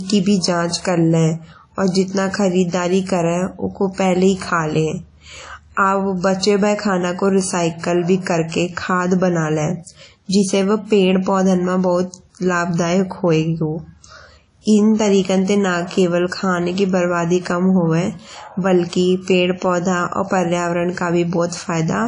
की भी जांच करले। और जितना खरिद्दारी करे उको पहले ही खाले। और बचे भाए खाना को रिसायकल करके खाद बना ले। जिसे बो पेड़ पौधन मा बहुत लाभदायक होएगो। एन तरिकन ते ना केवल खान की बर्वादी कम होये। बल्कि पेड़ पौधा और पर्यावरण का भी बहुत फायदा